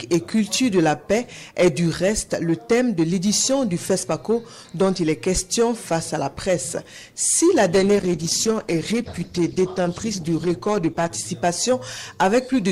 et culture de la paix est du reste le thème de l'édition du FESPACO dont il est question face à la presse. Si la dernière édition est réputée détentrice du record de participation avec plus de